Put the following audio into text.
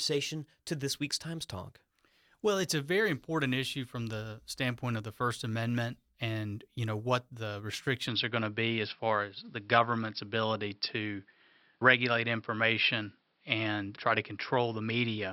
conversation to this week's Times Talk? Well, it's a very important issue from the standpoint of the First Amendment and you know what the restrictions are going to be as far as the government's ability to regulate information and try to control the media.